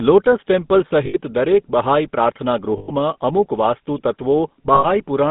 lotus temple સહીત દરેક Baha'i પ્રાર્થનાગૃહોમાં અમુક વાસ્તુ તત્વો બહાઈ પુરાણ